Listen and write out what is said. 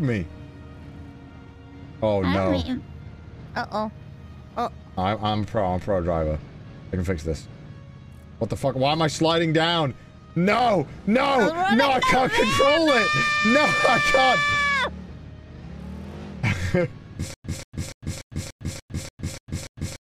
me? Oh, no. Uh-oh. Oh. I'm, I'm pro. I'm pro driver. I can fix this. What the fuck? Why am I sliding down? No! No! No, I can't control it! No, I can't!